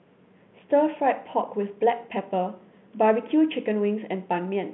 Stir Fried Pork With Black Pepper barbecue chicken wings and Ban Mian